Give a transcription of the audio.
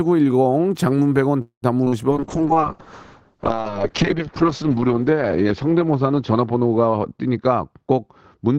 샵8910 장문 100원 단문 50원 콩과 아, KBS 플러스 는 무료인데 예, 성대모사는 전화번호가 뜨니까 꼭